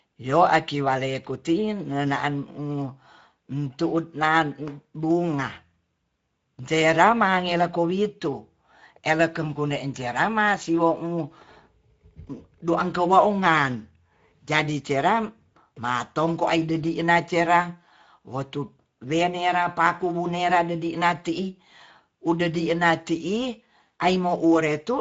yo akiwalei kutin ngena'an nu tu'ut nan bungga tera mange lekowi tu elekem kuneen cerama siwomu do angkou waungan jadi ceram ma tongko aididi na cera wotu wenera paku wunera dedina ti'i wu dedina ti'i aimo uretu